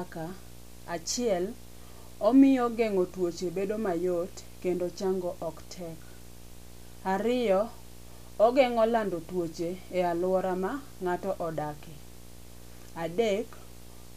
kaka, achiel omiyo geng'o tuoche bedo mayot kendo chango ok tek. Ariyo, ogeng'o lando tuoche e aluora ma ng'ato odakie. Adek,